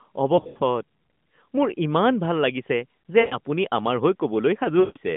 অৱশেষত! মোৰ ইমান ভাল লাগিছে যে আপুনি আমাৰ হৈ ক'বলৈ সাজু (প্ৰফেশ্যনেল)।